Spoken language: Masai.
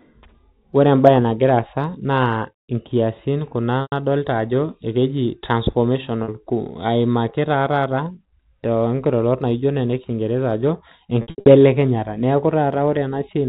Ore embaye nagira assa naa translation coo aimaki taa taata aibelekeny amuu ore entoki nagirirae naa ore ena sidai